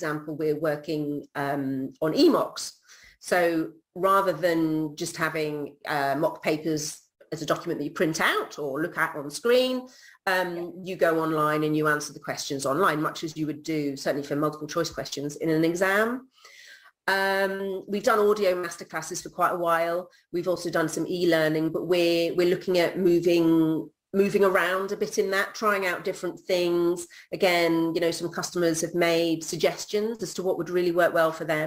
example, we're working um, on eMocs. So rather than just having uh, mock papers as a document that you print out or look at on screen. Um, yeah. You go online and you answer the questions online, much as you would do, certainly for multiple choice questions in an exam. Um, we've done audio masterclasses for quite a while. We've also done some e-learning, but we're, we're looking at moving moving around a bit in that, trying out different things. Again, you know, some customers have made suggestions as to what would really work well for them.